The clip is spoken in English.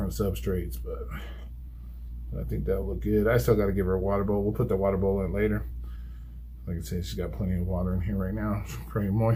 substrates, but I think that'll look good. I still gotta give her a water bowl. We'll put the water bowl in later. Like I say, she's got plenty of water in here right now, of